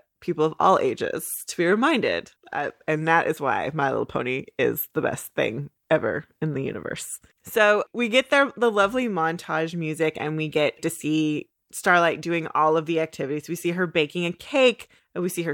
people of all ages to be reminded. Uh, and that is why My Little Pony is the best thing ever in the universe. So we get the the lovely montage music and we get to see Starlight doing all of the activities. We see her baking a cake, we see her